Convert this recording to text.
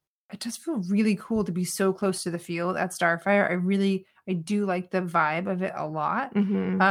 it does feel really cool to be so close to the field at starfire i really I do like the vibe of it a lot. Mm-hmm.